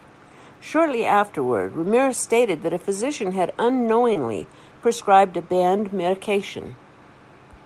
Shortly afterward, Ramirez stated that a physician had unknowingly prescribed a banned medication.